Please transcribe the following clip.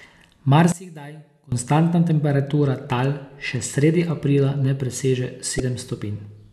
Marsikdaj konstantna temperatura tal še sredi aprila ne preseže sedem stopinj.